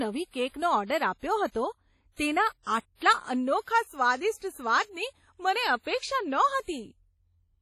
નવી કેકનો ઓર્ડર આપ્યો હતો તેના આટલા અનોખા સ્વાદિષ્ટ સ્વાદની મને અપેક્ષા નહોતી!